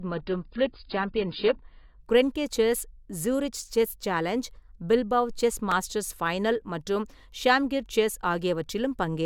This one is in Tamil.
மற்றும் blitz championship, Grenke chess, Zurich chess challenge, Bilbao chess masters final மற்றும் ஷாம்கிர் செஸ் ஆகியவற்றிலும்